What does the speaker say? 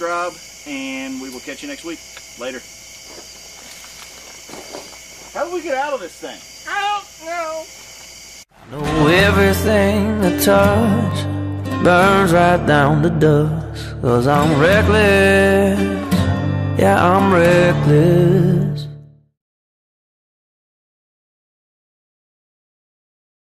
subscribe, and we will catch you next week. Later. How do we get out of this thing? I don't know. I know everything I touch burns right down to dust. Cause I'm reckless. Yeah, I'm reckless.